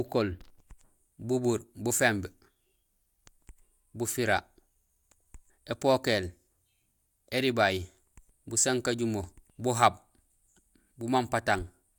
bukool, bubuur, buféémb, bufira, épokéél, éribay, busankajumo, buhaab, bumampatang,